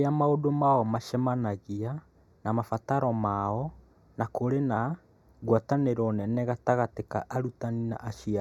maũndũ mao maacemanagia na mabataro mao na nĩ kũrĩ na ngwatanĩro nene gatagatĩ ka arutani na aciari